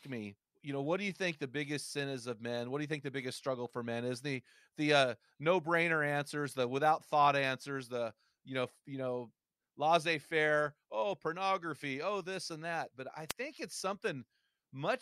me, you know, what do you think the biggest sin is of men? What do you think the biggest struggle for men is? The the uh, no brainer answers, the without thought answers, the you know, you know, laissez faire, oh, pornography, oh, this and that. But I think it's something much